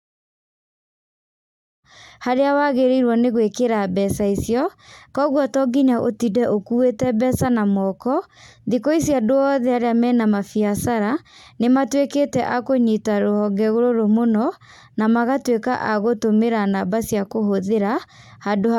ĩrĩa ĩkoragwo na mwendia, harĩa wagĩrĩirwo nĩ gwĩkĩra mbeca icio, koguo tonginya ũtinde ũkuĩte mbeca na moko, thikũ ici andũ othe arĩa mena mabiacara, nĩmatuĩkĩte akũnyita rũhonge rũrũ mũno, namagatuĩka a gũtũmĩra namba ciakũhũthĩra, handũ ha